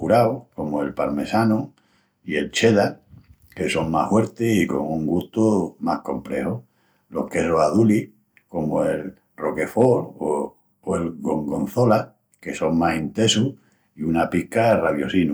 curaus comu'l parmessanu i el cheddar, que son más huertis i con un gustu más comprexu; los quesus azulis comu'l roquefort o el gorgonzola, que son más intesus i una pisca raviosinus...